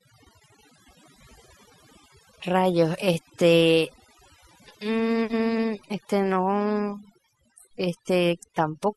Rayos, este, mm, este no, este tampoco